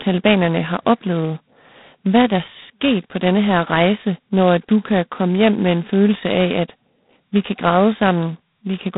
talibanerne har oplevet. Hvad er der sket på denne her rejse, når du kan komme hjem med en følelse af, at vi kan græde sammen, vi kan